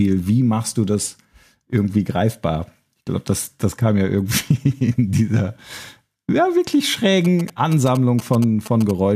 wie machst du das irgendwie greifbar? Ich glaube, das, das kam ja irgendwie in dieser ja, wirklich schrägen Ansammlung von, von Geräuschen.